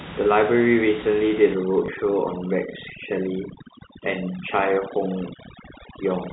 The Library recently did A roadshow on Rex Shelley and Chai Hon Yoong